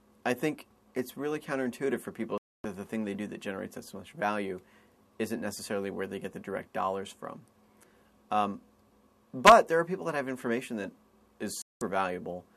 I think it's really counterintuitive for people that the thing they do that generates that so much value isn't necessarily where they get the direct dollars from. Um, but there are people that have information that is super valuable